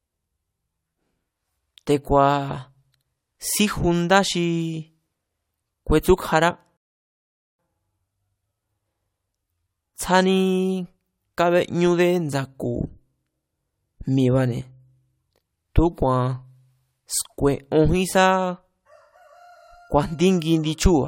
te̱kua̱a̱ síju ndá xi kuetsúkjará tsjání kábéñúdé ndsa̱ku̱ mi̱e̱ba̱ne̱ tu̱úku̱a̱ sku̱e̱onjí sá ku̱a̱jtíngi kjindi chúu̱ba̱